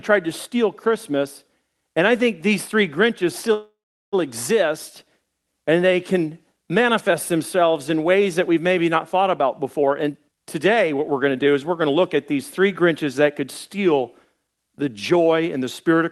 tried to steal Christmas and I think these three Grinches still exist and they can manifest themselves in ways that we've maybe not thought about before. And today, what we're going to do is we're going to look at these three Grinches that could steal the joy and the spirit of